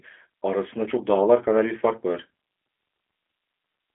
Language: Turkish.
arasında çok dağlar kadar bir fark var.